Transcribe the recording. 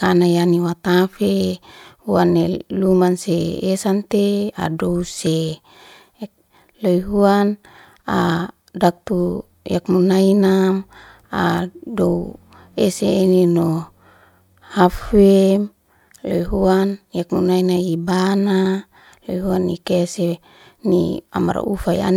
ya ni watafem huam ni lumansi esente adu se. Loy huan daktu yakunaina adu esenino hafwem loy huan yakunaina ibana loy huan ikese ni amta ufayani